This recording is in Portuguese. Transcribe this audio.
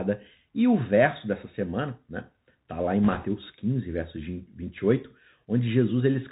E o verso dessa semana, né? Tá lá em Mateus 15, versos 28, onde Jesus ele